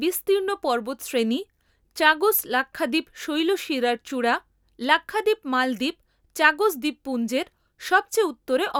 বিস্তীর্ণ পর্বতশ্রেণী, চাগোস লাক্ষাদ্বীপ শৈলশিরার চূড়া লাক্ষাদ্বীপ মালদ্বীপ চাগোস দ্বীপপুঞ্জের সবচেয়ে উত্তরে